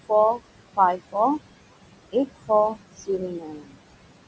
four five four eight four zero nine